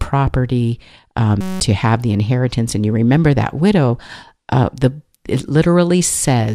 property, um, to have the inheritance. And you remember that widow, uh, the it literally says